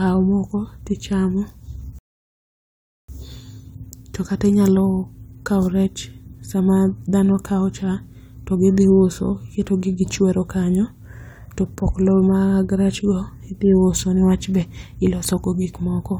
kawo moko tichamo to kata inyalo kawo rech sama dhano kawo cha, to gidhi uso, tiketogi, gichwero kanyo . To opoklo mag rechgo idhi uso niwach be ilosogo gik moko.